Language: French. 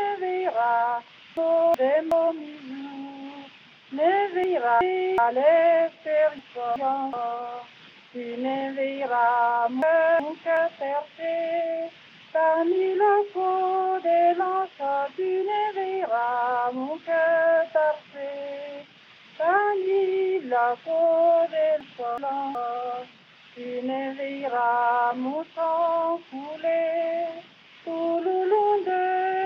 verras des mots misous, ne verras l'expérience. Tu ne verras mon cœur percé parmi le pot des lances, tu ne verras mon cœur la peau de l'enfant, tu ne verras mon sang Tout de